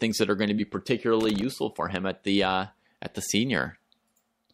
things that are going to be particularly useful for him at the uh, at the senior.